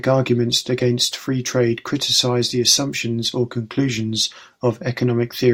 arguments against free trade criticize the assumptions or conclusions of economic